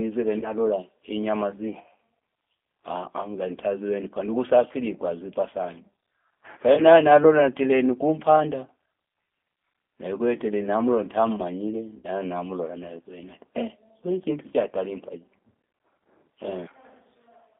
nizile nalola inyama zii aaa ngali ntazimweni fwandi kusafili kwazipa sana kaili nayanalola na teleni kumpanda nawekwene teleni naya na mlola ntammanyile nayanamlola namekwene nati ee vino chintu chatalimpa chii.